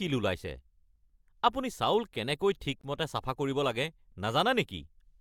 শিল ওলাইছে? আপুনি চাউল কেনেকৈ ঠিকমতে চাফা কৰিব লাগে নাজানে নেকি?